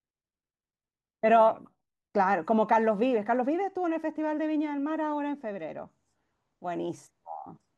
pero claro, como Carlos Vives. Carlos Vives estuvo en el Festival de Viña del Mar ahora en febrero. Buenísimo.